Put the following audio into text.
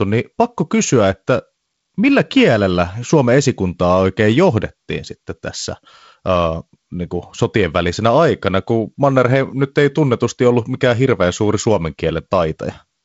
niin pakko kysyä, että millä kielellä Suomen esikuntaa oikein johdettiin sitten tässä uh, niin kuin sotien välisenä aikana, kun Mannerheim nyt ei tunnetusti ollut mikään hirveän suuri suomen kielen taitaja?